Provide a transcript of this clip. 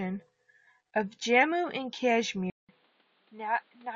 of Jammu and Kashmir, Nagaland